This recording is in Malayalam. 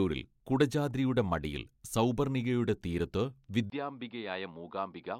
കുടജാദ്രിയുടെ മടിയിൽ സൗപർണ്ണികയുടെ തീരത്ത് വിദ്യാംബികയായ മൂകാംബിക